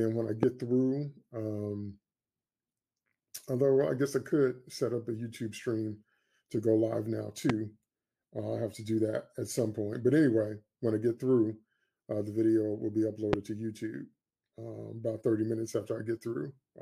then when I get through, um, Although I guess I could set up a YouTube stream to go live now too. Uh, I'll have to do that at some point. But anyway, when I get through, uh, the video will be uploaded to YouTube uh, about 30 minutes after I get through